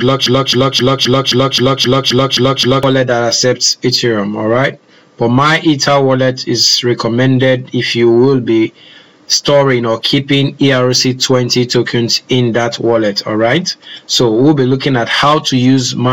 wallet that accepts Ethereum, all right? But my Ether wallet is recommended if you will be storing or keeping ERC20 tokens in that wallet, all right? So we'll be looking at how to use my